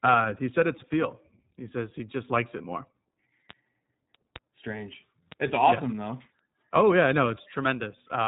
Uh, he said it's feel. He says he just likes it more. Strange. It's awesome yes. though. Oh yeah, no, it's tremendous.